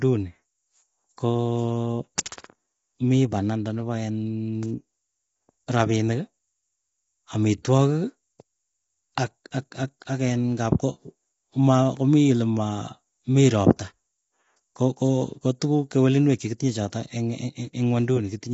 ng'enduni koo mii pananda nepo iin rapiniki, amitwokik, ak ak ak en ngapko komaa komii ole mami ropta koo ko tukuk che chewelenwek chekitinye chotoken eng wenduni kitinye